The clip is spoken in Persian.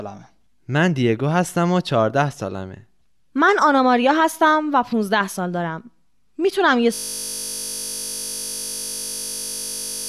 سالمه من دیگو هستم و چهارده سالمه من آناماریا هستم و پونزده سال دارم میتونم یه